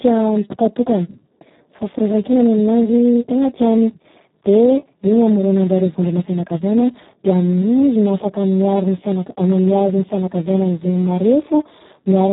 tia mitokatokana, fa firaisan-kina nen'ananjy tegna tiany, de iny amoronanjareo vondrona fianakaviana, de amin’iny izy no afaka miaro ny fianaka- miaro ny fianakavianany zegny marefo, miaro